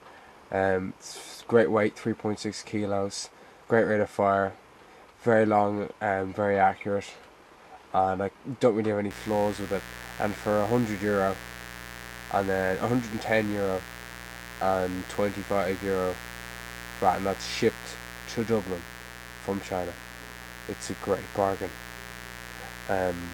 Um, it's great weight, 3.6 kilos, great rate of fire, very long and um, very accurate and I don't really have any flaws with it. And for a hundred euro, and then 110 euro, and 25 euro for that, and that's shipped to Dublin from China. It's a great bargain. Um,